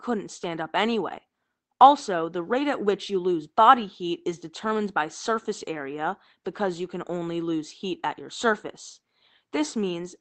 couldn't stand up anyway. Also, the rate at which you lose body heat is determined by surface area because you can only lose heat at your surface. This means